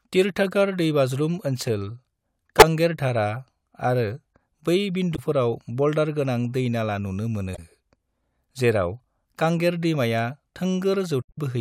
तीरथगढ़ दैबाज्रुम ओनसोल, कांगेर धारा आरो बै बिन्दुफोराव ब'ल्डार गोनां दै नाला नुनो मोनो, जेराव कांगेर दैमाया थोंगोर